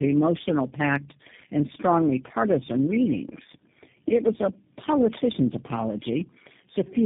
emotional packed and strongly partisan readings. It was a politician's apology, suffused